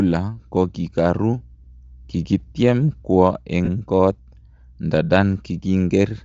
kikokaru, kikityem kwo en kot, ndadan kikinger.